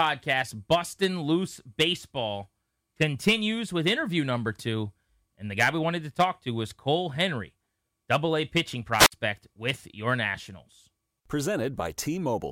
podcast, Bustin' Loose Baseball, continues with interview number two. And the guy we wanted to talk to was Cole Henry double A pitching prospect with your Nationals. Presented by T Mobile,